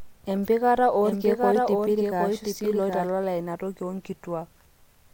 empikata oorkeek ooitipirik aashu sii ilooitalala inatoki oonkituaak